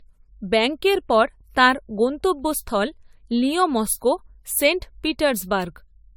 ব্যাঙ্ককের পর তাঁর, গন্তব্যস্থল, লিয়ঁ মস্কো, সেন্ট পিটার্সবার্গ